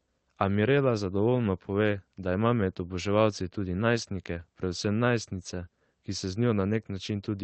A Mirela zadovoljno pove, da ima med oboževalci tudi najstnike, predvsem najstnice, ki se z njo na nek način tudi